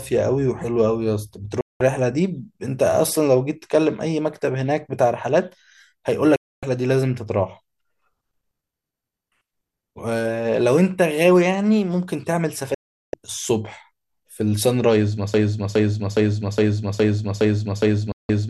قوي وحلوة قوي يا اسطى بتروح الرحلة دي ب- انت اصلا لو جيت تكلم اي مكتب هناك بتاع رحلات هيقول لك الرحلة دي لازم تتراح آه لو انت غاوي يعني ممكن تعمل سفاري الصبح في السان رايز مثلا